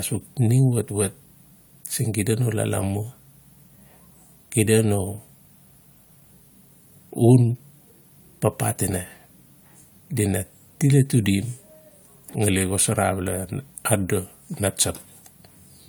suk ning watwat, siin xida no lalamua, xida no unpapatinai, di na til etutiem ngali xosara abala adodo na tsap.